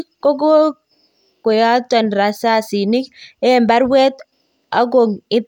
kokoyaton rasasinik eng baruet okong